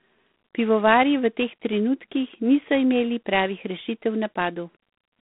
Pivovarji v teh trenutkih niso imeli pravih rešitev v napadu.